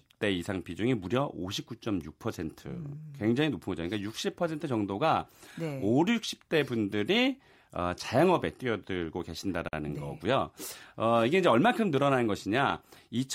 60대 이상 비중이 무려 59.6% 음. 굉장히 높은 거죠. 그러니까 60% 정도가 네. 5, 60대 분들이 어, 자영업에 뛰어들고 계신다라는 네. 거고요. 어, 이게 이제 얼마큼 늘어난 것이냐.